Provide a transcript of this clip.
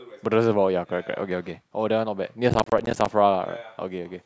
Bedok ya correct correct okay okay oh that one not bad near S_A_F_R_A near S_A_F_R_A lah okay okay